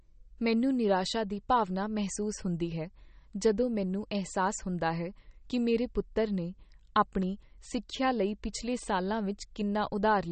ਮੈਨੂੰ ਨਿਰਾਸ਼ਾ ਦੀ ਭਾਵਨਾ ਮਹਿਸੂਸ ਹੁੰਦੀ ਹੈ ਜਦੋਂ ਮੈਨੂੰ ਅਹਿਸਾਸ ਹੁੰਦਾ ਹੈ ਕੀ ਮੇਰੇ ਪੁੱਤਰ ਨੇ ਆਪਣੀ ਸਿੱਖਿਆ ਲਈ ਪਿਛਲੇ ਸਾਲਾਂ ਵਿਚ ਕਿੰਨਾ ਉਧਾਰ